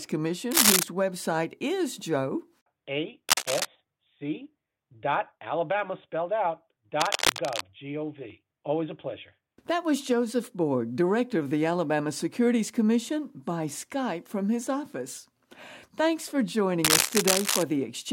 Commission, whose website is Joe. A-S-C dot Alabama spelled out dot gov, G-O-V. Always a pleasure. That was Joseph Borg, Director of the Alabama Securities Commission, by Skype from his office. Thanks for joining us today for the